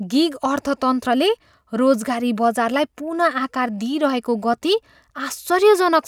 gig अर्थतन्त्रले रोजगारी बजारलाई पुनः आकार दिइरहेको गति आश्चर्यजनक